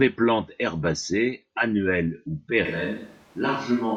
des plantes herbacées, annuelles ou pérennes, largement